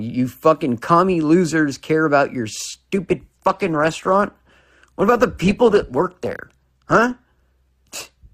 you fucking commie losers care about your stupid fucking restaurant. What about the people that work there? Huh?